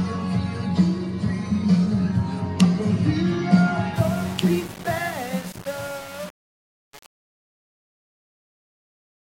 Be faster. Whoa! Caught it.